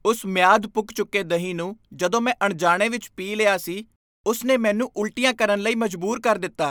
ਉਸ ਮਿਆਦ ਪੁੱਗ ਚੁੱਕੇ ਦਹੀਂ ਨੂੰ ਜਦੋਂ ਮੈਂ ਅਣਜਾਣੇ ਵਿੱਚ ਪੀ ਲਿਆ ਸੀ, ਉਸ ਨੇ ਮੈਨੂੰ ਉਲਟੀਆਂ ਕਰਨ ਲਈ ਮਜ਼ਬੂਰ ਕਰ ਦਿੱਤਾ।